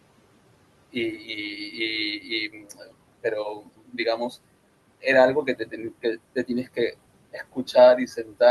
Y, y- y- y, mm, pero, mm, digamos, era algo que te, ten- que te tienes que escuchar y sentar